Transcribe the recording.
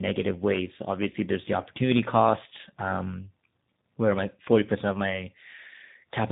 negative ways. Obviously, there's the opportunity cost, um, where my forty percent of my capital